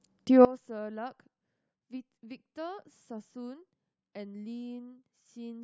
Teo Ser Luck Victor Sassoon and Lin Hsin